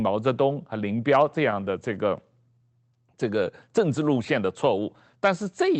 毛泽东和林彪这样的这个。这个政治路线的错误，但是这一